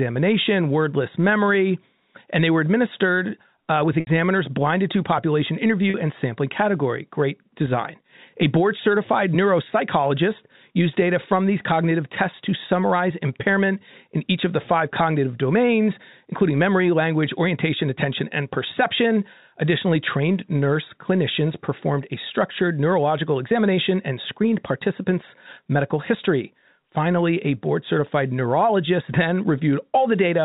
examination, word list memory, and they were administered uh, with examiners blinded to population interview and sampling category. Great design. A board certified neuropsychologist used data from these cognitive tests to summarize impairment in each of the five cognitive domains, including memory, language, orientation, attention, and perception. Additionally, trained nurse clinicians performed a structured neurological examination and screened participants' medical history. Finally, a board certified neurologist then reviewed all the data